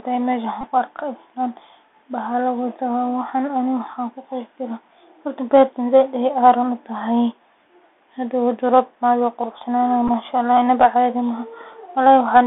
waxaan ku arkaa ,manshaalah inaba caadi maahan wallahi waxaan